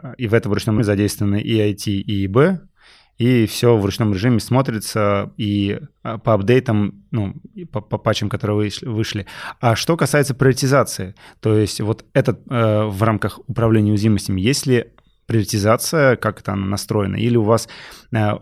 и в этом ручном задействованы и IT, и ИБ и все в ручном режиме смотрится и а, по апдейтам, ну, по, по патчам, которые вышли. А что касается приоритизации, то есть вот этот э, в рамках управления уязвимостями, есть ли приоритизация, как это она настроена, или у вас э,